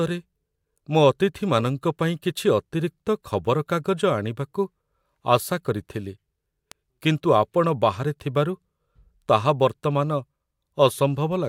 ମୋ ଅତିଥିମାନଙ୍କ ପାଇଁ କିଛି ଅତିରିକ୍ତ ଖବରକାଗଜ ଆଣିବାକୁ ଆଶା କରିଥିଲି, କିନ୍ତୁ ଆପଣ ବାହାରେ ଥିବାରୁ ତାହା ବର୍ତ୍ତମାନ ଅସମ୍ଭବ